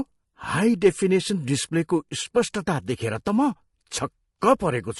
high definition डिस्प्लेको स्पष्टता देखेर त म छक्क परेको